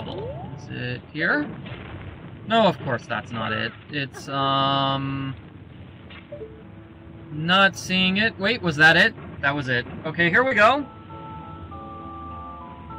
level? Is it here? No, of course that's not it. It's, um... Not seeing it. Wait, was that it? That was it. Okay, here we go.